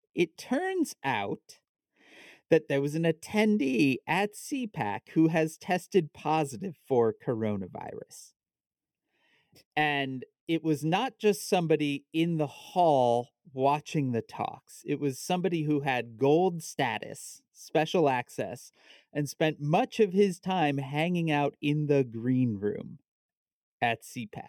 it turns out that there was an attendee at CPAC who has tested positive for coronavirus. And it was not just somebody in the hall watching the talks. It was somebody who had gold status, special access, and spent much of his time hanging out in the green room at CPAC.